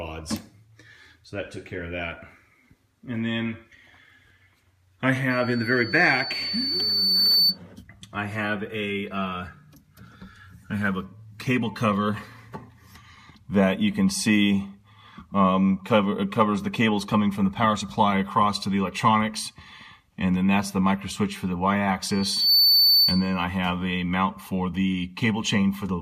rods. So that took care of that. And then I have in the very back, I have a uh, I have a cable cover that you can see um, cover, covers the cables coming from the power supply across to the electronics and then that's the micro switch for the y-axis and then I have a mount for the cable chain for the